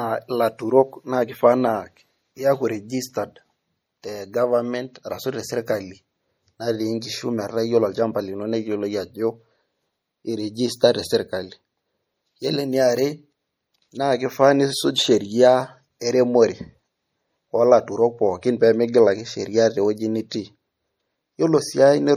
enaa ilaturok na kifaa naa iyaku registered te government arashu tesirkali, natii nkishu metaa yiolo olchamba lino neyioloi ajo irijisa tesirkali. Yiolo eniare, na kifaa nisuj sheria eremore. Olaturok pookin pemigil ake sheria tewueji nitii. Yiolo si ai